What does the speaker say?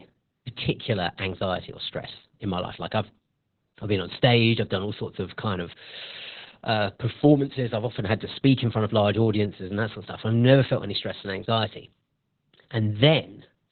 particular anxiety or stress in my life. Like I've, I've been on stage, I've done all sorts of kind of uh, performances. I've often had to speak in front of large audiences and that sort of stuff. I've never felt any stress and anxiety. And then